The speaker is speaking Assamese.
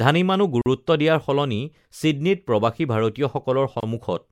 এধানিমানো গুৰুত্ব দিয়াৰ সলনি চিডনীত প্ৰবাসী ভাৰতীয় সকলৰ সমুখত